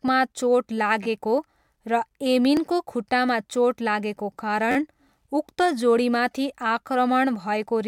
चोट लागेको र एमिनको खुट्टामा चोट लागेको कारण उक्त जोडीमाथि आक्रमण भएको